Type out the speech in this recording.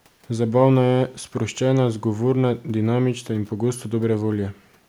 Zabavna je, sproščena, zgovorna, dinamična in pogosto dobre volje.